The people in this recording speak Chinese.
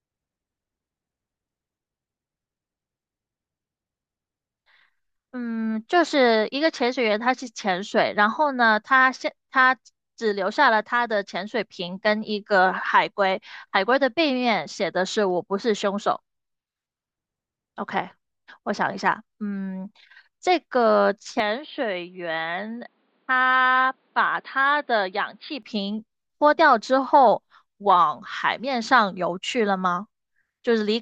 嗯，就是一个潜水员，他去潜水，然后呢，他现他只留下了他的潜水瓶跟一个海龟，海龟的背面写的是“我不是凶手”。OK，我想一下，嗯，这个潜水员他把他的氧气瓶脱掉之后，往海面上游去了吗？就是离